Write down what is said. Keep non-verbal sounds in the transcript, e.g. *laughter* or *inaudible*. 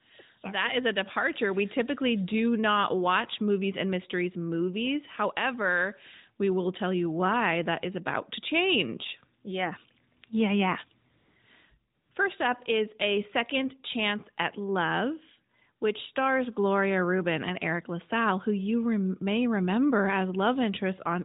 *laughs* that is a departure. We typically do not watch movies and mysteries movies. However, we will tell you why that is about to change. Yeah. Yeah, yeah. First up is A Second Chance at Love, which stars Gloria Reuben and Eric LaSalle, who you may remember as love interests on